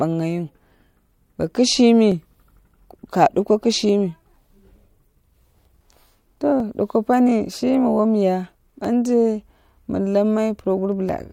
ɓanghaiyu bo kishimi, ka duko kishimi. To duko pani shimi womya banje min lammai puroguru